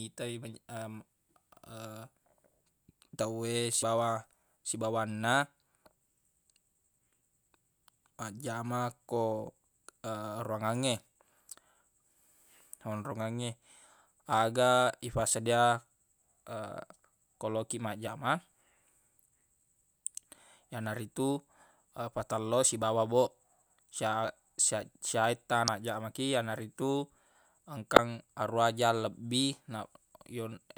mitai me- tawwe sibawa sibawanna majjama ko ruangangnge onrongengnge aga ifassedia ko loki majjama yanaritu fatello sibawa boq sia- siaj- siaettana majjama kiq yanaritu engka kafang aruwa jang lebbi na- yo-